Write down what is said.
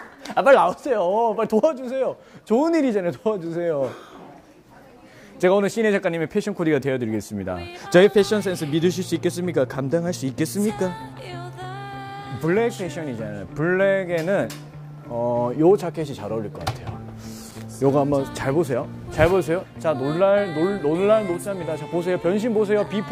아 빨리 나오세요. 빨리 도와주세요. 좋은 일이잖아요. 도와주세요. 제가 오늘 시네 작가님의 패션 코디가 되어드리겠습니다. 저의 패션 센스 믿으실 수 있겠습니까? 감당할 수 있겠습니까? 블랙 패션이잖아요. 블랙에는 어, 요 자켓이 잘 어울릴 것 같아요. 요거 한번 잘 보세요. 잘 보세요. 자, 놀랄, 놀, 놀랄 노자입니다. 자, 보세요. 변신 보세요.